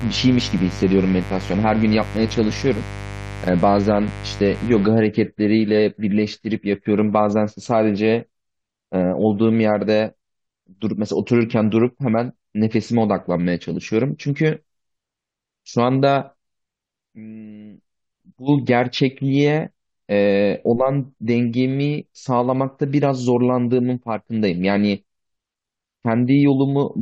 bir şeymiş gibi hissediyorum meditasyonu. Her gün yapmaya çalışıyorum. E, bazen işte yoga hareketleriyle birleştirip yapıyorum. Bazen ise sadece e, olduğum yerde durup mesela otururken durup hemen nefesime odaklanmaya çalışıyorum. Çünkü şu anda bu gerçekliğe e, olan dengemi sağlamakta biraz zorlandığımın farkındayım. Yani kendi yolumu